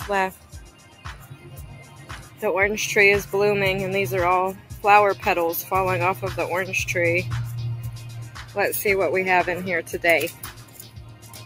left. The orange tree is blooming and these are all flower petals falling off of the orange tree. Let's see what we have in here today.